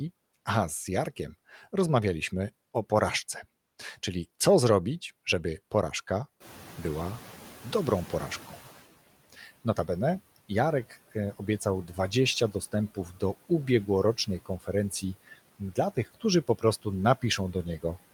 a z Jarkiem rozmawialiśmy o porażce. Czyli co zrobić, żeby porażka była dobrą porażką. Notabene Jarek e, obiecał 20 dostępów do ubiegłorocznej konferencji dla tych, którzy po prostu napiszą do niego